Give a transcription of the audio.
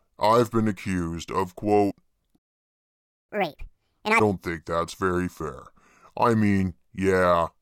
I've been accused of, quote, rape. And I don't think that's very fair. I mean, yeah,